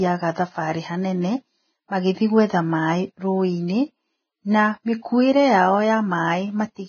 thabarĩ nene, magĩthiĩ gwetha maĩ rũĩ -inĩ, na mĩkuĩre yao ya maĩ